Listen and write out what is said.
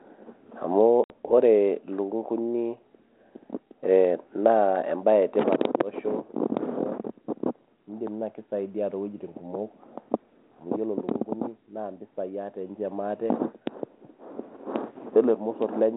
amu ore lukunguni e naa embae etipat oleng nakisaidia towuejitin kumok ,iyiolo lukunguni na mbisai nche maate yiolo irmosor lenye